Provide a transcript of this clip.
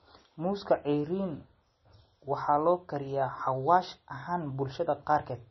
Muuska ceeriin waxaa loo kariyaa xawaash ahaan bulshada qaarkeed.